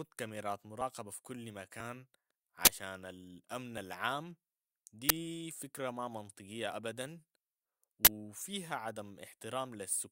كميرات مراقبة في كل مكان عشان الأمن العام دي فكرة ما منطقية أبدا و فيها عدم احترام